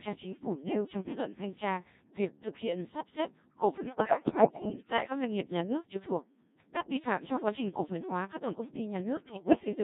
tra chính phủ nêu trong kết luận thanh tra việc thực hiện sắp xếp, cổ phần hóa, thoái vốn tại các doanh nghiệp nhà nước trực thuộc. Các vi phạm trong quá trình cổ phần hóa các tổng công ty nhà nước thuộc Bộ Xây dựng